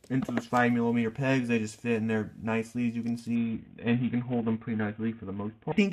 into those 5 millimeter pegs. They just fit in there nicely, as you can see. And he can hold them pretty nicely for the most part. I think